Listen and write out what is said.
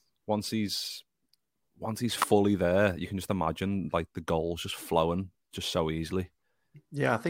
once he's once he's fully there, you can just imagine like the goals just flowing just so easily. Yeah, I